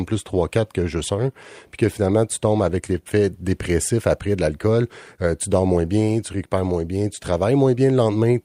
plus 3 quatre que juste un, puis que finalement tu tombes avec l'effet dépressif après de l'alcool, euh, tu dors moins bien, tu récupères moins bien, tu travailles moins bien le lendemain,